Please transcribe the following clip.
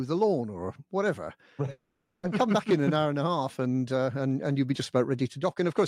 the lawn or whatever, right? and come back in an hour and a half, and uh, and and you'd be just about ready to dock. And of course,